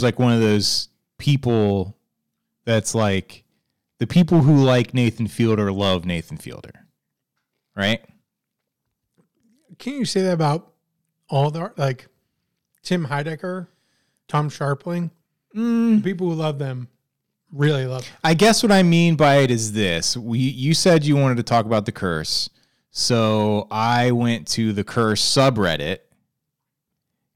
like one of those people that's like the people who like Nathan Fielder love Nathan Fielder. Right? Can you say that about all the like Tim Heidecker, Tom Scharpling? Mm. The people who love them really love. I guess what I mean by it is this: we you said you wanted to talk about the curse, so I went to the curse subreddit,